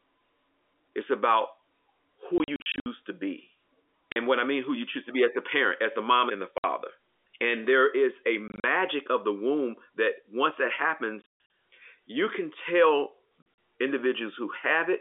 it's about who you choose to be. And what I mean, who you choose to be as the parent, as the mom and the father. And there is a magic of the womb that once that happens, you can tell individuals who have